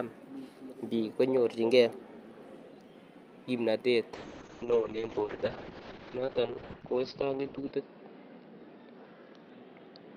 biik konyorchingee kipnotet neo en borto koisto ng'etutikchetindoo